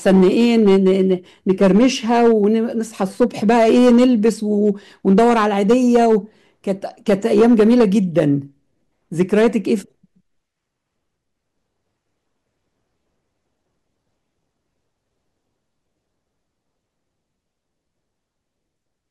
حسن ايه ن- ن- ن- نكرمشها ونصحى الصبح بقى ايه نلبس و- وندور على العيديه و- كانت كانت ايام جميله جدا ذكرياتك ايه